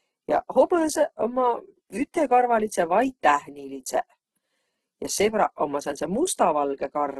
ja hobõsõq ommaq ütekarvalidsõq vai tähnilidseq. Ja sebräq ommaq sääntseq mustavalgõ karva,